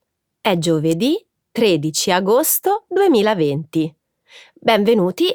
È giovedì 13 agosto 2020. Benvenuti